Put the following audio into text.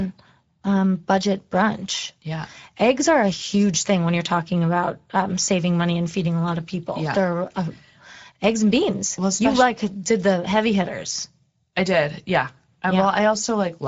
yeah. um, budget brunch. Yeah. Eggs are a huge thing when you're talking about um, saving money and feeding a lot of people. Yeah. They're uh, eggs and beans. Well, especially- you like did the heavy hitters. I did. Yeah. I, yeah. Well, I also like